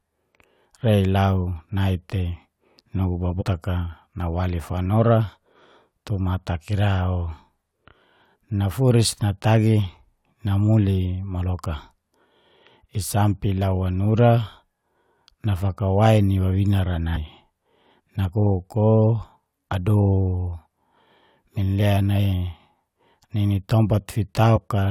Rei lau nai tei, nugu baba botak nawali fanora tu matakira o nafuris natagi namuli maloka, i sampe lau wanura nafakawai ni wawina ra nai, nakuk o adoo minlen na nai nini tompat fitauk a